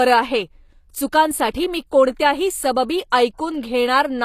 बरं आहे. चुकांसाठी मी कोणत्याही सबबी ऐकून घेणार